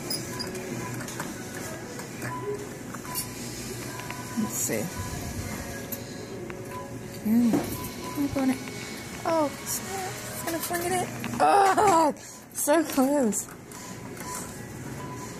Let's see. Hmm. I'm on it. Oh, it's gonna swing it. Oh, so close.